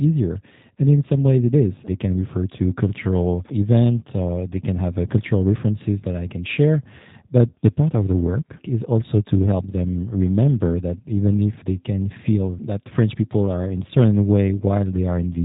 easier. And in some ways, it is. They can refer to cultural event. Uh, they can have uh, cultural references that I can share. But the part of the work is also to help them remember that even if they can feel that French people are in certain way while they are in the